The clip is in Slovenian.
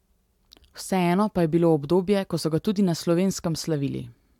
Vseeno pa je bilo obdobje, ko so ga tudi na Slovenskem slavili.